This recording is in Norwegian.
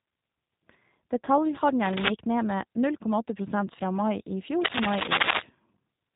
Detaljhandelen gikk ned med 0,8 prosent fra mai i fjor til mai i år.